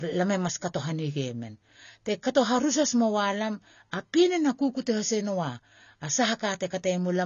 lam e mas kato hanigemen. te kato harus has moa lam. a pien e na kukute hasenoua sahaka te kateiemulam.